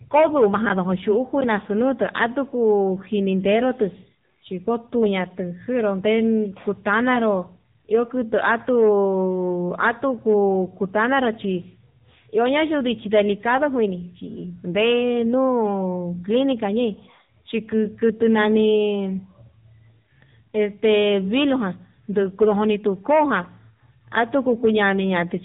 Koduu kuaxhunutu atuku njininteru tuu chikotuña tuu nguero, unte kuntanaro iho kutu atuu atuku tukutaña chí iho nakuu delicadu kuini chi nde nuu clinica ñe'e, chiku kutu nani este viluján nduku koni tuu koján atuku kuñani